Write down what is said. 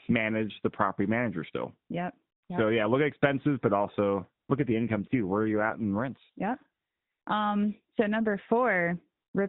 manage the property manager still. Yep. yep. So yeah, look at expenses, but also look at the income too. Where are you at in rents? Yep. Um, so number four,